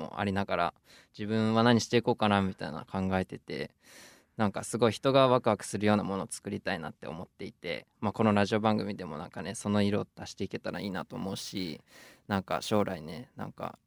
もありながら、自分は何していこうかなみたいな考えてて、なんかすごい人がワクワクするようなものを作りたいなって思っていて、まあ、このラジオ番組でもなんかねその色を足していけたらいいなと思うしなんか将来ねなんか